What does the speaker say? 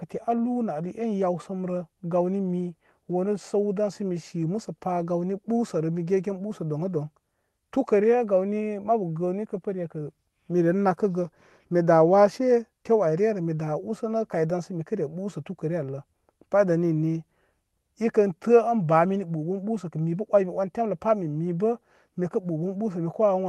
wakati alunə ali ən yawsənirə gawni mi wanə səw daŋsə misi məsəpa gawni ɓusə rə mige gen ɓusə doŋ a doŋ tukəre gawni mabu gəni əpə rekə mi ren nakə gə mida wase tew ay rerə midə usənə kay daŋsa mikəre ɓusə tukəre allə banda ninni ikən tə in ba mini ɓu ɓusə ɓusə kə mibə oymi on temlə pa min miba mikə ɓu ɓun ɓusə mi wawəwan